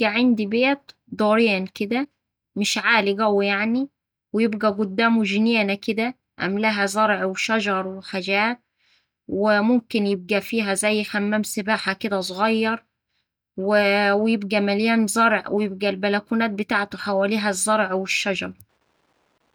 عدي بيت دورين كدا مش عالي قوي يعني ويبقا قدامه جنينة كدا أملاها زرع وشجر وحاجات وممكن يبقا فيها كدا زي حمام سباحة كدا صغير و ويبقا مليان زرع ويبقا البلكونات بتاعته حواليها الزرع والشجر.